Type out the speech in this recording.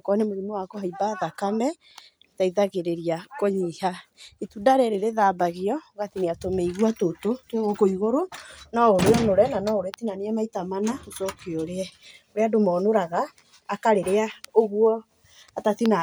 okorwo ni mũrimu wa kũhaiba thakame, nĩrĩteithagĩrĩria kũnyiha. Itunda rĩrĩ rĩthambagio ũgatinia tũmĩigua tũtũ twĩ gũkũ igũrũ, no ũrĩũnũre na no ũrĩtinanie maita mana, ũcoke ũrĩe. Nĩkũrĩ andũ monũraga akarĩrĩa ũguo